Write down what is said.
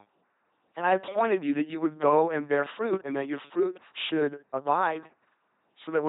And I appointed you that you would go and bear fruit, and that your fruit should abide, so that